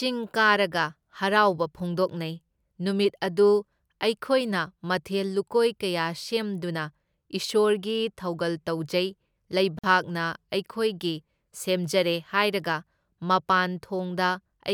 ꯆꯤꯡ ꯀꯥꯔꯒ ꯍꯔꯥꯎꯕ ꯐꯣꯡꯗꯣꯛꯅꯩ, ꯅꯨꯃꯤꯠ ꯑꯗꯨ ꯑꯩꯈꯣꯏꯅ ꯃꯊꯦꯜ ꯂꯨꯀꯣꯏ ꯀꯌꯥ ꯁꯦꯝꯗꯨꯅ ꯏꯁꯣꯔꯒꯤ ꯊꯧꯒꯜ ꯇꯧꯖꯩ, ꯂꯩꯕꯥꯛꯅ ꯑꯩꯈꯣꯏꯒꯤ ꯁꯦꯝꯖꯔꯦ ꯍꯥꯏꯔꯒ ꯃꯄꯥꯟ ꯊꯣꯡꯗ